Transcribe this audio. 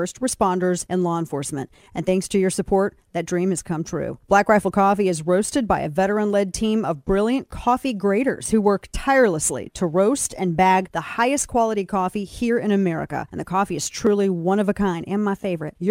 first responders, and law enforcement. And thanks to your support, that dream has come true. Black Rifle Coffee is roasted by a veteran led team of brilliant coffee graders who work tirelessly to roast and bag the highest quality coffee here in America. And the coffee is truly one of a kind and my favorite. Your